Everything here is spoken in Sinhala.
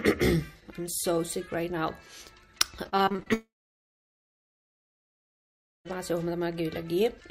so sick right now. Um,